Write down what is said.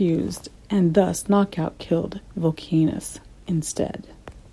refused, and thus Knockout killed Volcanus instead.